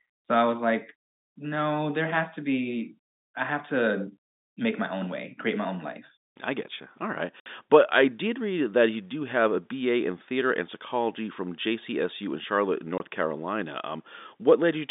So I was like, no, there has to be, I have to make my own way, create my own life. I get you. All right. But I did read that you do have a BA in theater and psychology from JCSU in Charlotte, North Carolina. Um, what led you